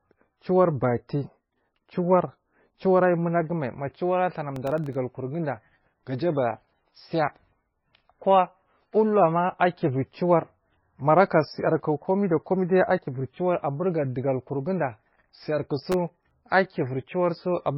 ciwar bati ciwar ciwar ayi munagu mai ma ciwar stanadu ara dugal kurguda gaja aba tsaya uwolama kowa ulama akivir ciwar maraca suyar ku komai da komai de a kivir ciwar abul gadugal kur guda suyarkuso akivir ciwarso